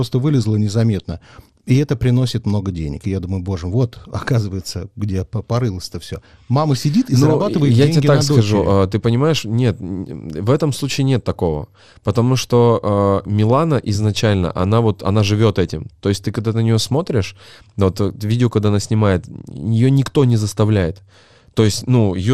просто вылезло незаметно. И это приносит много денег. И я думаю, боже, вот, оказывается, где порылось-то все. Мама сидит и ну, зарабатывает я деньги тебе так на дочери. скажу, а, ты понимаешь, нет, в этом случае нет такого. Потому что э, Милана изначально, она вот, она живет этим. То есть ты когда на нее смотришь, вот видео, когда она снимает, ее никто не заставляет. То есть, ну, ее